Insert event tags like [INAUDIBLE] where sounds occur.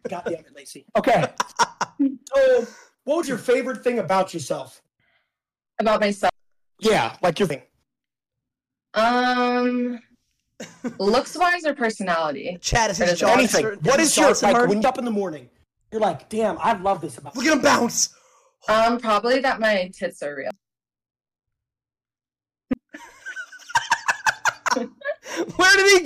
Got the it, Lacy. Okay. [LAUGHS] so, what would is your favorite thing about yourself? About myself? Yeah, like your thing. Um, [LAUGHS] looks wise or personality? Chad is anything. What is your like when up in the morning? You're like, damn, I love this about. Look at him bounce. Um, probably that my tits are real. Where did he